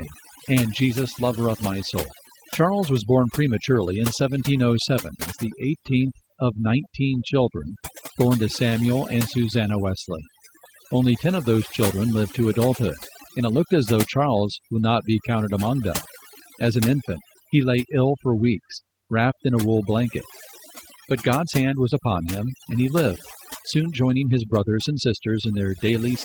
and Jesus, Lover of My Soul. Charles was born prematurely in 1707 as the 18th of 19 children born to Samuel and Susanna Wesley. Only 10 of those children lived to adulthood and it looked as though Charles would not be counted among them. As an infant, he lay ill for weeks, wrapped in a wool blanket. But God's hand was upon him, and he lived, soon joining his brothers and sisters in their daily